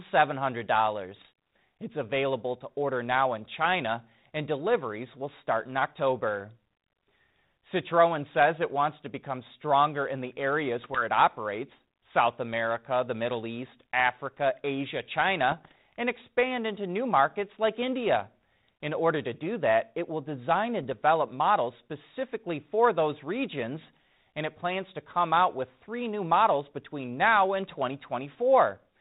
$34,700. It's available to order now in China, and deliveries will start in October. Citroën says it wants to become stronger in the areas where it operates South America, the Middle East, Africa, Asia, China, and expand into new markets like India. In order to do that, it will design and develop models specifically for those regions, and it plans to come out with three new models between now and 2024.